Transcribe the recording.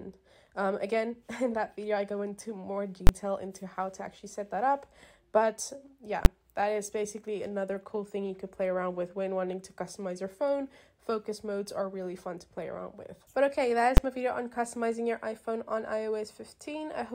Um, again, in that video, I go into more detail into how to actually set that up. But yeah, that is basically another cool thing you could play around with when wanting to customize your phone. Focus modes are really fun to play around with. But okay, that is my video on customizing your iPhone on iOS 15. I hope